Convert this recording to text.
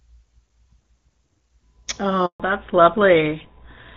Oh, that's lovely.